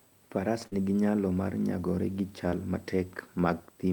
Faras nigi nyalo mar nyagore gi chal matek mag thim.